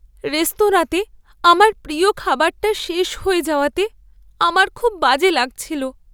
রেস্তোরাঁতে আমার প্রিয় খাবারটা শেষ হয়ে যাওয়াতে আমার খুব বাজে লাগছিলো।